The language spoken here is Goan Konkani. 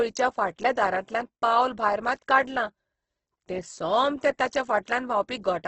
फाटल्या दारांतल्यान पावल भायर मात काडलां, तें सोमतें ताचे फाटल्यान व्हांवपी